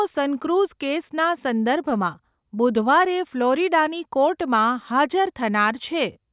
SunCruz કેસના સંદર્ભમાં બુધવારે ફ્લોરિડાની કોર્ટમાં હાજર થનાર છે.